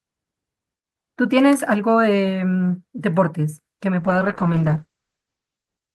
¿Tú tienes algo de mm, deportes que me puedas recomendar?